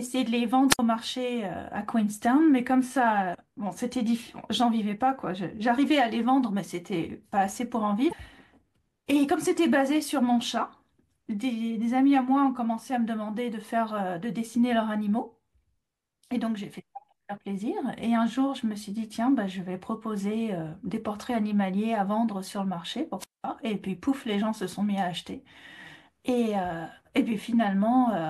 essayé de les vendre au marché euh, à Queenstown, mais comme ça, bon, c'était difficile. J'en vivais pas, quoi. Je- J'arrivais à les vendre, mais c'était pas assez pour en vivre. Et comme c'était basé sur mon chat, des, des amis à moi ont commencé à me demander de faire, euh, de dessiner leurs animaux. Et donc j'ai fait ça pour faire plaisir. Et un jour, je me suis dit, tiens, bah, je vais proposer euh, des portraits animaliers à vendre sur le marché, pourquoi pas. Et puis pouf, les gens se sont mis à acheter. Et, euh, et puis finalement, euh,